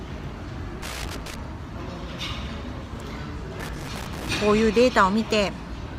こういうデータを見て